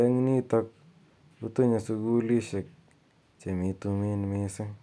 eng nitok kutonye sukulishek che mi tumin mising.